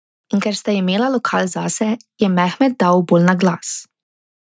In ker sta imela lokal zase, je Mehmet dal bolj na glas.